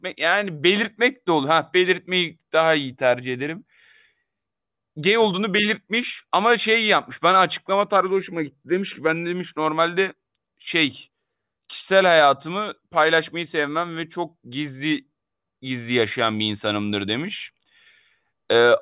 yani belirtmek de olur. Ha belirtmeyi daha iyi tercih ederim. Gay olduğunu belirtmiş ama şey yapmış. Bana açıklama tarzı hoşuma gitti. Demiş ki ben demiş normalde şey kişisel hayatımı paylaşmayı sevmem ve çok gizli gizli yaşayan bir insanımdır demiş. Ee,